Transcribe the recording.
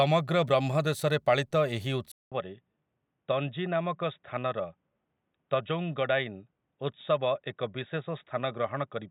ସମଗ୍ର ବ୍ରହ୍ମଦେଶରେ ପାଳିତ ଏହି ଉତ୍ସବରେ ତଞ୍ଜି ନାମକ ସ୍ଥାନର ତଜୌଂଗଡାଇନ୍ ଉତ୍ସବ ଏକ ବିଶେଷ ସ୍ଥାନ ଗ୍ରହଣ